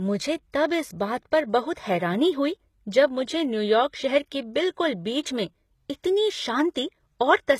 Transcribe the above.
मुझे तब इस बात पर बहुत हैरानी हुई जब मुझे न्यूयॉर्क शहर के बिलकुल बीच में इतनी शांति और